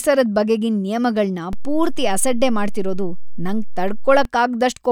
ಪರಿಸರದ್‌ ಬಗೆಗಿನ್‌ ನಿಯಮಗಳ್ನ ಪೂರ್ತಿ ಅಸಡ್ಡೆ ಮಾಡ್ತಿರೋದು ನಂಗ್‌ ತಡ್ಕೊಳಕ್ಕಾಗ್ದಷ್ಟ್